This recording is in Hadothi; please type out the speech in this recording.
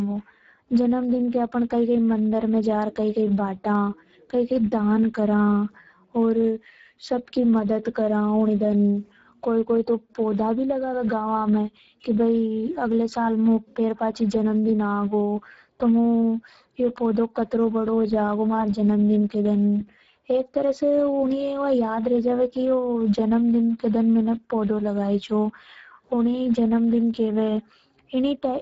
ई दन अपना घर वाला दान भी करे । मंदिर में भी जावे। इने केव जन्मदन मना